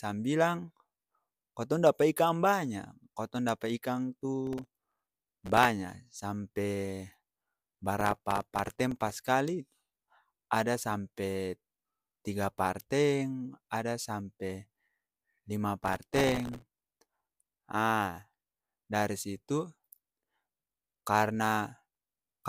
sambilang, kotong dapa ikang baanya kotong dapa ikang tu baanya sampee barapa parteng paskali ada sampee tiga parteng, ada sampe lima parteng, ah dari situ, karna